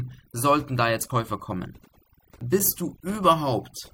sollten da jetzt Käufer kommen? Bist du überhaupt